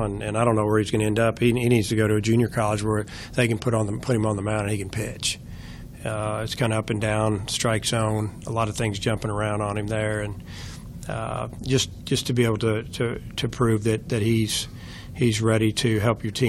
And, and I don't know where he's going to end up. He, he needs to go to a junior college where they can put on the, put him on the mound and he can pitch. Uh, it's kind of up and down, strike zone, a lot of things jumping around on him there, and uh, just just to be able to, to, to prove that, that he's he's ready to help your team